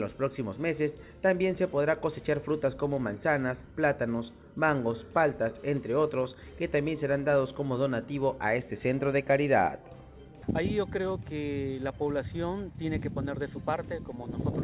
los próximos meses también se podrá cosechar frutas como manzanas, plátanos, mangos, paltas, entre otros, que también serán dados como donativo a este centro de caridad. Ahí yo creo que la población tiene que poner de su parte, como nosotros